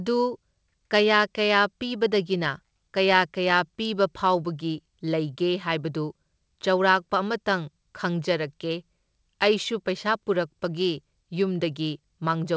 ꯑꯗꯨ ꯀꯌꯥ ꯀꯌꯥ ꯄꯤꯕꯗꯒꯤꯅ ꯀꯌꯥ ꯀꯌꯥ ꯄꯤꯕꯐꯥꯎꯒꯤ ꯂꯩꯒꯦ ꯍꯥꯏꯕꯗꯨ ꯆꯥꯎꯔꯥꯛꯄ ꯑꯃꯇꯪ ꯈꯪꯖꯔꯛꯀꯦ, ꯑꯩꯁꯨ ꯄꯩꯁꯥ ꯄꯨꯔꯛꯄꯒꯤ ꯌꯨꯝꯗꯒꯤ